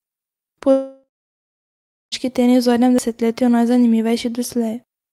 moški tenis v zadnjem desetletju najzanimivejši doslej.